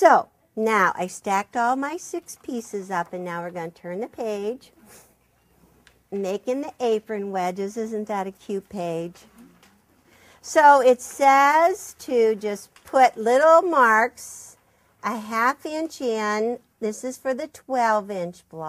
so now, I stacked all my six pieces up, and now we're going to turn the page. Making the apron wedges. Isn't that a cute page? So it says to just put little marks a half inch in. This is for the 12 inch